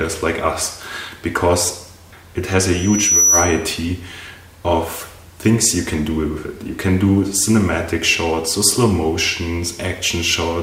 like us because it has a huge variety of things you can do with it. You can do cinematic shots or slow motions, action shots,